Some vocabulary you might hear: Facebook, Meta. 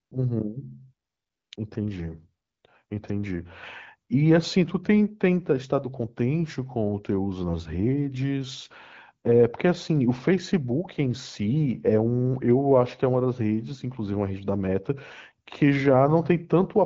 Uhum. Entendi, entendi. E assim, tu tem, tem tá- estado contente com o teu uso nas redes? É, porque assim, o Facebook em si é um, eu acho que é uma das redes, inclusive uma rede da Meta, que já não tem tanto